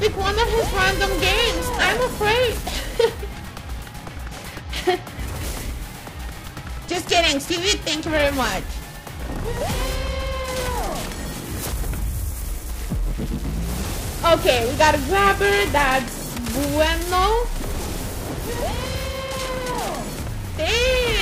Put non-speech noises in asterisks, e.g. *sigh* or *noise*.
pick one of his random games. I'm afraid. *laughs* *laughs* Just kidding, Stevie. thank you very much. Okay, we got a grabber, that's bueno. Damn!